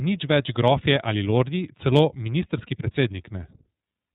Nič več grofje ali lordi, celo ministrski predsednik ne.